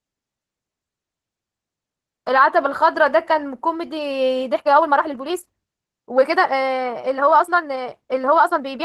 العتبة الخضراء ده كان كوميدي ضحك اول ما راح للبوليس وكده آه اللي هو اصلا آه اللي هو اصلا بيبيع